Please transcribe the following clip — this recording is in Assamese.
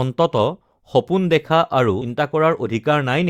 অন্ততঃ সপোন দেখা আৰু চিন্তা কৰাৰ অধিকাৰ নাই